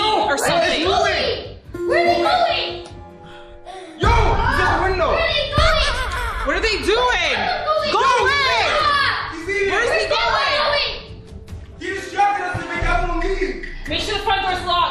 yo, or something. Where are they going? Yo, ah, the window. Where are they going? What are they doing? Go away. Where's he going? going? He distracted us to make everyone leave. Make sure the front door's locked.